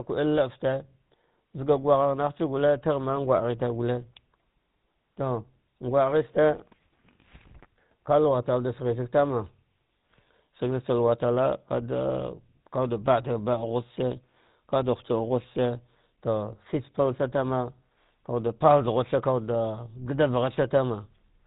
kwuel l ea fite zagi zagh ga gwaghah naghtse gulle, mu ngwaghe tar gulle to nguhel ste kaluwatai da aghu sagetana, shigh shigtsa luwatalla, kaɗa kawuɗe ɗa batar baa huzetse, kaɗa hittruwa huzetse to fitse pal thagb tana,